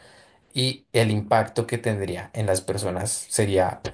y el impacto que tendría en las personas sería,